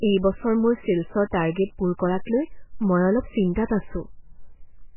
এই বছৰ মোৰ ছেলছৰ টাৰ্গেট পূৰ কৰাক লৈ মই অলপ চিন্তাত আছোঁ।